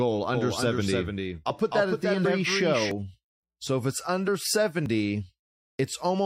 goal, under 70. I'll put that at the end every show. So if it's under 70, it's almost